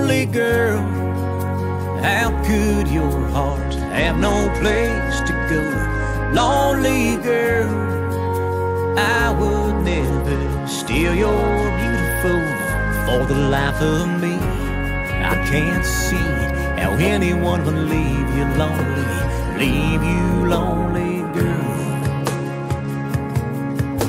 girl, how could your heart have no place to go? Lonely girl, I would never steal your beautiful for the life of me. I can't see now anyone would leave you lonely Leave you lonely, girl